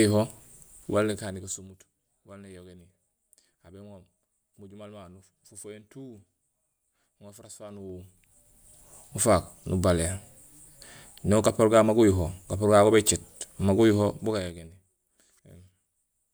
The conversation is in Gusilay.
éyuho wala nékani gasomut, wala néyogéni. Babé moom aw bémojul maal mamu nufofohéén tuu nuŋaar furaas fafu nuwu ufaak nubalé no gapoor gagu maa guyuho, go bécéét, maa guyuho bu gayogéni éém.